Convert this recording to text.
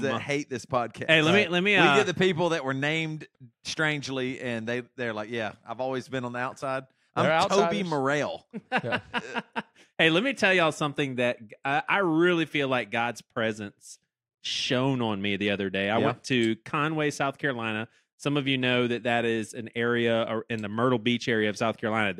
that hate this podcast. Hey, let me, let me, uh, we get the people that were named strangely and they, they're like, yeah, I've always been on the outside. They're I'm outsiders. Toby Morrell. Yeah. hey, let me tell y'all something that I, I, really feel like God's presence shone on me the other day. I yeah. went to Conway, South Carolina. Some of you know that that is an area in the Myrtle Beach area of South Carolina